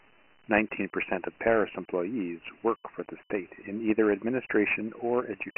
Nineteen percent of Paris employees work for the state in either administration or